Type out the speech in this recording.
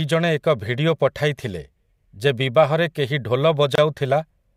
ଜଣେ ଏକ ଭିଡିଓ ପଠାଇଥିଲେ ଯେ ବିବାହରେ କେହି ଢୋଲ ବଜାଉ ଥିଲା